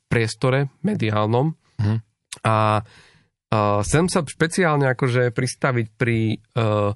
priestore mediálnom. Mhm. A uh, chcem sa špeciálne akože pristaviť pri uh,